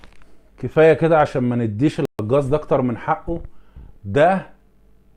كفايه كده عشان ما نديش الهجاص ده اكتر من حقه ده